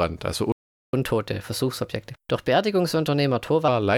also Untote, Versuchsobjekte. Doch Beerdigungsunternehmer Tova leidet